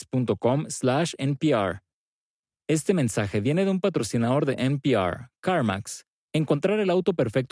wise.com/npr. Este mensaje viene de un patrocinador de NPR, CarMax. Encontrar el auto perfecto